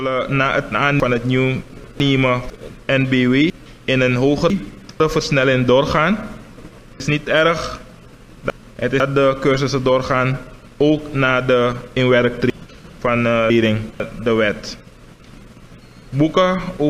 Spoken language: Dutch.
zullen na het aannemen van het nieuwe NBW in een hogere versnelling doorgaan. Het is niet erg dat de cursussen doorgaan, ook na de inwerktreding van eh, de wet. Boeken